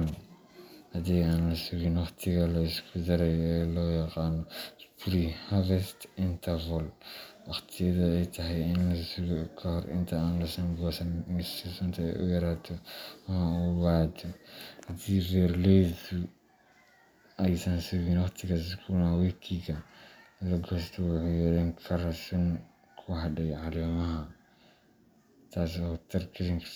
haddii aan la sugin waqtiga la isku daray ee loo yaqaan pre harvest interval waqtiyada ay tahay in la sugo ka hor inta aan la goosan si sunta ay u yaraato ama u baaba’do. Haddii beeraleydu aysan sugin waqtiyadaas, sukuma wikiga la goosto wuxuu yeelan karaa sun ku hadhay caleemaha, taas oo khatar gelin